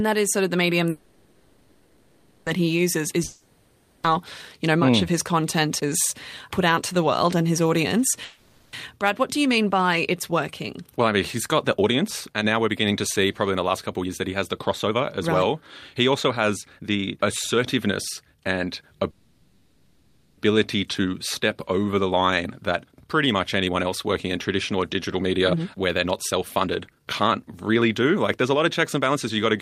that is sort of the medium that he uses is how you know much mm. of his content is put out to the world and his audience. Brad, what do you mean by it's working? Well, I mean, he's got the audience, and now we're beginning to see, probably in the last couple of years, that he has the crossover as right. well. He also has the assertiveness and ability to step over the line that pretty much anyone else working in traditional or digital media, mm-hmm. where they're not self funded, can't really do. Like, there's a lot of checks and balances you got to